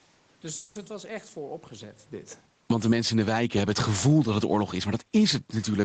Dus het was echt voor opgezet, dit. Want de mensen in de wijken hebben het gevoel dat het oorlog is. Maar dat is het natuurlijk formeel